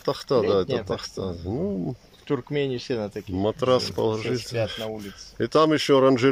тахта, Летняя да, это тахта. тахта. Ну, в Туркмении все на такие. Матрас положить. Спят на улице. И там еще оранжерея